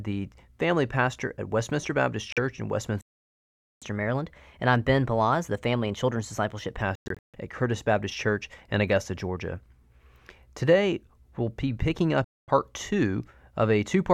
the family pastor at Westminster Baptist Church in Westminster, Maryland. And I'm Ben Palaz, the family and children's discipleship pastor at Curtis Baptist Church in Augusta, Georgia. Today, we'll be picking up part two of a two